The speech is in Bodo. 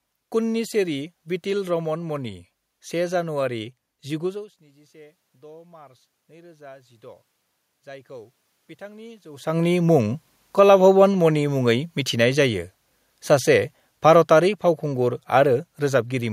"कुन्निसेरी वीटिल रमन मणि (1 जानुआरि 1971-6 मार्च 2016), जायखौ बिथांनि जौसांनि मुं कलाभवन मणि मुङै मिथिनाय जायो, सासे भारतारि फावखुंगुर आरो रोजाबगिरिमोन।"